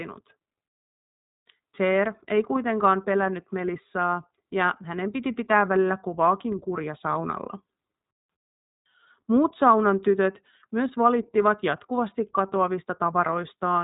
sinut. Cher ei kuitenkaan pelännyt Melissaa, ja hänen piti pitää välillä kovaakin kurja saunalla. Muut saunan tytöt myös valittivat jatkuvasti katoavista tavaroistaan,